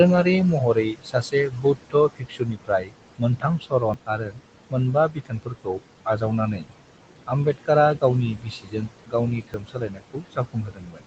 दोरोङारि महरै सासे बौद्ध भिक्षुनिफ्राय मोन्थाम शरण आरो मोनबा बिथोनफोरखौ आजावनानै, आम्बेडकारा गावनि बिसिजों गावनि धोरोम सोलायनायखौ जाफुं होदोंमोन।